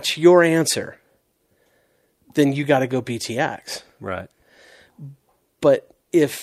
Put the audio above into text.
your answer, then you got to go BTX. Right. But if,